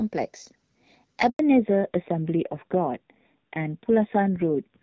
Complex Ebenezer Assembly of God and Pulasan Road